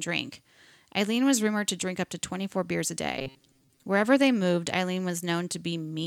drink. Aileen was rumored to drink up to 24 beers a day. Wherever they moved, Aileen was known to be